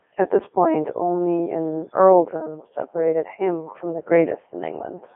At this point only an earldom separated him from the greatest in England.